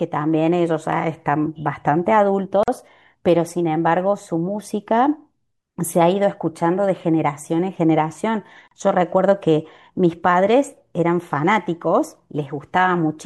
también ellos ya están bastante adultos, pero sin embargo su música se ha ido escuchando de generación en generación. Yo recuerdo que mis padres eran fanáticos, les gustaba